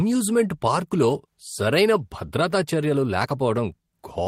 amusement పార్కులో సరైన భద్రతా చర్యలు లేకపోవడం